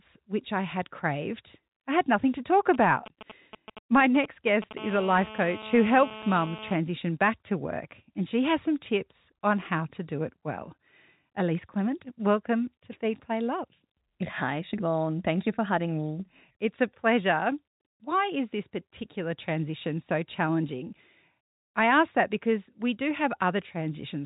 which I had craved, I had nothing to talk about. My next guest is a life coach who helps mums transition back to work, and she has some tips on how to do it well. Elise Clement, welcome to Feed, Play, Love. Hi, Siobhan. Thank you for having me. It's a pleasure. Why is this particular transition so challenging? I ask that because we do have other transitions,